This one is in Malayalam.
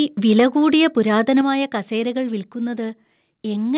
വില കൂടിയ പുരാതനമായ കസേരകൾ വിൽക്കുന്നത്